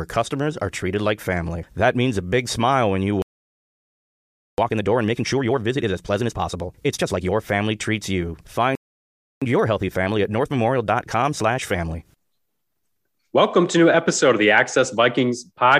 customers are treated like family. That means a big smile when you walk in the door and making sure your visit is as pleasant as possible. It's just like your family treats you. Find your healthy family at northmemorial.com/family. Welcome to a new episode of the Access Vikings